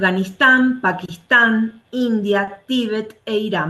Afganistán, Pakistán, India, Tíbet e Irán.